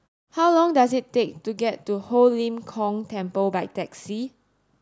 how long does it take to get to Ho Lim Kong Temple by taxi